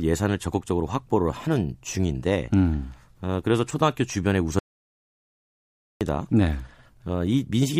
예산을 적극적으로 확보를 하는 중인데. 음. 어, 그래서 초등학교 주변에 우선적으로 합니다. 네. 어, 이 민식이법은